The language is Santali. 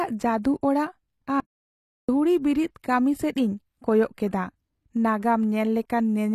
ᱡᱟᱹᱫᱩ ᱚᱲᱟᱜ ᱟᱨ ᱫᱷᱩᱲᱤ ᱵᱤᱨᱤᱫ ᱠᱟᱹᱢᱤ ᱥᱮᱫ ᱤᱧ ᱠᱚᱭᱚᱜ ᱠᱮᱫᱟ ᱾ ᱱᱟᱜᱟᱢ ᱧᱮᱞ ᱞᱮᱠᱟᱱ